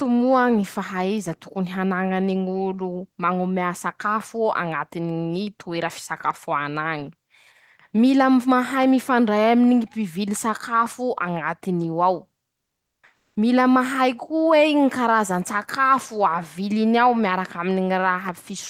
moa ñy fahaiza tokony hanañany ñ'olo mañomea sakafo añatiny ñy toera fisakafoana añy ;mila mahay mifandray aminy ñy mpivily sakafo añatiny io ao ;mila mahay ko'ey ñy karazan-tsakafo aviliny ao miarakaminy ñy raha fisotro